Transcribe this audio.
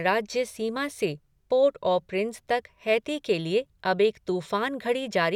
गणराज्य सीमा से पोर्ट ऑ प्रिंस तक हैती के लिए अब एक तूफान घड़ी जारी